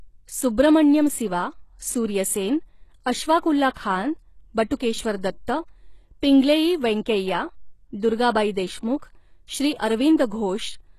Subramaniam Siva, Surya Sen, Ashfaqulla Khan, Batukeshwar Dutt, Pingali Venkayya, Durgabai Deshmukh, Shri Aurobindo Ghosh